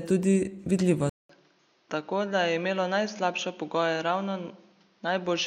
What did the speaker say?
tudi vidljivost, tako da je imelo najslabše pogoje ravno najboljših